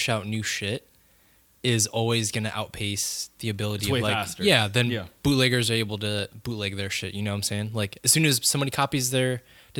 out new shit is always going to outpace the ability of like faster. yeah, then yeah. bootleggers are able to bootleg their shit, you know what I'm saying? Like as soon as somebody copies their